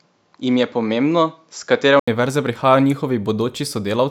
Jim je pomembno, s katere univerze prihajajo njihovi bodoči sodelavci?